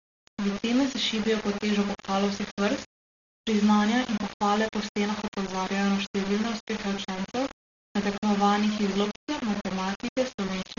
Vitrine se šibijo pod težo pokalov vseh vrst, priznanja in pohvale po stenah opozarjajo na številne uspehe učencev na tekmovanjih iz logike, matematike, slovenščine,